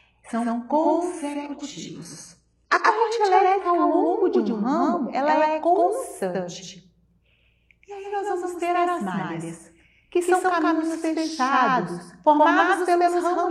são consecutivos. A corrente elétrica ao longo de um ramo, ela é constante. E aí nós vamos ter as malhas, que são caminhos fechados, formados pelos ramos